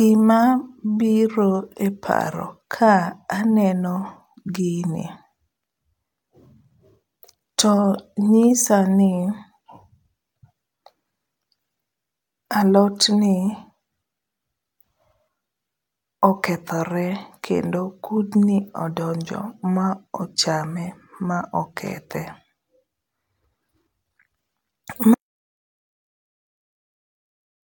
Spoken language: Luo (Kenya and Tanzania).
Gima biro e paro ka aneno gini to nyisa ni alot ni okethore kendo kudni odonjo ma ochame ma okethe. Ma